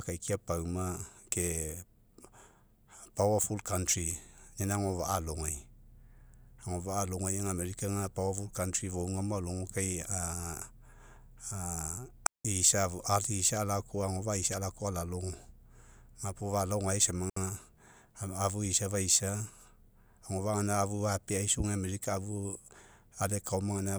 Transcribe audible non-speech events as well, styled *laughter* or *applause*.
pau- ma pauma ke *unintelligible* ina agofa'a alogai. Agofa'a alagai aga america *unintelligible* fouga mo alogo kai *hesitation* isa alakoa, agofa'a isa alakoa alalogo, gapo falao gauama, afu isa faisa, agofa'a gaina afu fapeaisoge, america afu alaelaoma.